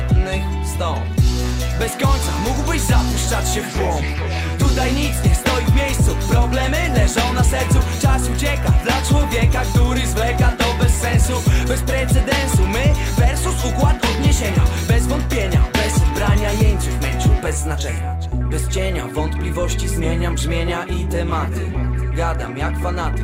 świetnych stąd bez końca mógłbyś zapuszczać się w głąb Tutaj nic nie stoi w miejscu Problemy leżą na sercu Czas ucieka dla człowieka, który zwleka To bez sensu, bez precedensu My versus układ odniesienia Bez wątpienia, bez brania jeńców Męciu bez znaczenia Bez cienia wątpliwości zmienia brzmienia i tematy Gadam jak fanatyk,